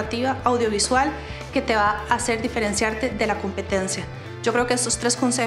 narrativa audiovisual que te va a hacer diferenciarte de la competencia. Yo creo que estos tres consejos